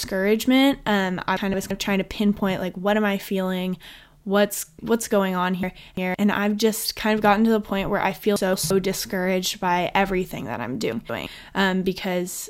discouragement. Um, I was kind of trying to pinpoint like what am I feeling, what's what's going on here, and I've just kind of gotten to the point where I feel so discouraged by everything that I'm doing um, because